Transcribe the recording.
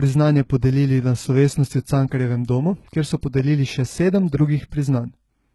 priznanje podelili na slovesnosti v Cankarjevem domu, kjer so podelili še sedem drugih priznanj.